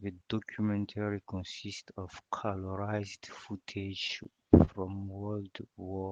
The documentary consists of colourised footage from World War